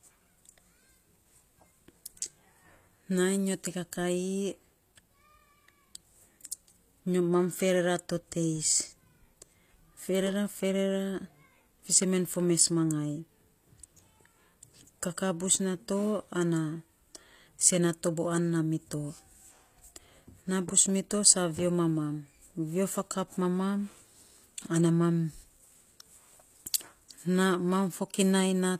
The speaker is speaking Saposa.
nainy nyo to kakaii mam ferera to teis, ferera, ferera fiisen men of mes mangai, kakaa bus nato an sen na toboan naa mito na bus mito sa vio mamam vio fakap maman ana mam mam fokinai naa